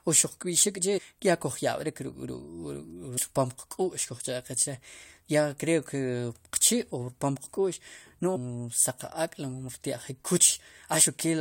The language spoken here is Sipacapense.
o xuq kb'ixik k'chi' wa'kuj yab'rik ruk'ch chpom qk'u'x kuj cha'qe chre ya creo que puqchi' wu rpom qk'u'x no'j mlm saq ak' rtya'jil kuch a xuqke